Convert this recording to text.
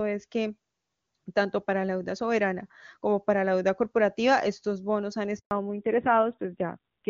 es que tanto para la deuda soberana como para la deuda corporativa, estos bonos han estado muy interesados, pues ya que